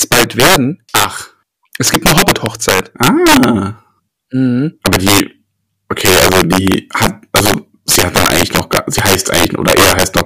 bald werden? Ach. Es gibt eine Hobbit-Hochzeit. Ah. Mhm. Aber die Okay, also die hat, also sie hat dann eigentlich noch gar, sie heißt eigentlich, oder er heißt noch